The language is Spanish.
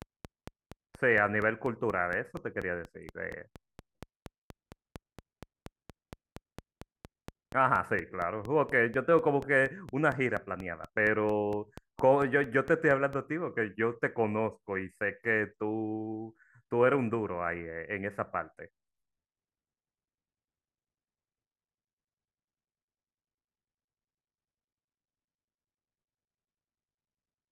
Sí, a nivel cultural, eso te quería decir. eh, Ajá, sí, claro. Porque yo tengo como que una gira planeada, pero co- yo, yo te estoy hablando a ti porque yo te conozco y sé que tú, tú eres un duro ahí eh, en esa parte.